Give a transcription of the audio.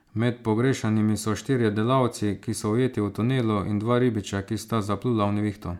Med pogrešanimi so štirje delavci, ki so ujeti v tunelu, in dva ribiča, ki sta zaplula v nevihto.